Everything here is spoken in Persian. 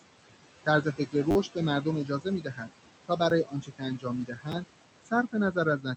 طرز فکر رشد به مردم اجازه می دهد تا برای آنچه که انجام می دهند صرف نظر از نتیجه